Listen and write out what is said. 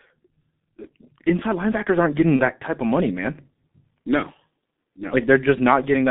inside linebackers aren't getting that type of money, man. No. No. Like they're just not getting that